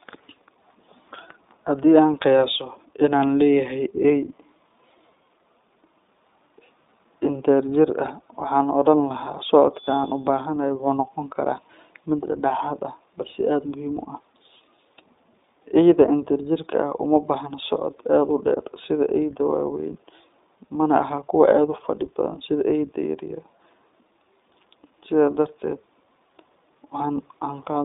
Hadii aan qiyaso inan leyahay eey inte jeer aah waxan oraan lahaa socodkan u bahanahay wuxu noqon kara miid daxdaxaad aah, balse aad muhim u aah. Eeyda intaa jeer ka aah uma baahna socod aad u dheer sidaa eeyda wa weyn manaa ahaa kuwa aad ufaadhi badan sidaa eeyda yaryar . Sidas darted waxan qadan